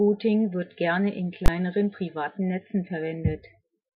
wird gerne in kleineren privaten Netzen verwendet.